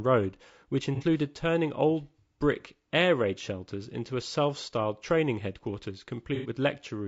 Road, which included turning old brick air raid shelters into a self styled training headquarters complete with lecture